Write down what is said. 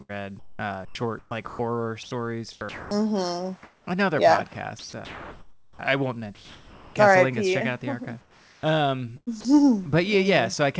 read uh, short like horror stories for mm-hmm. another yeah. podcast. Uh, I won't mention Casalingus, check out the archive. Um, but yeah, yeah. So I kept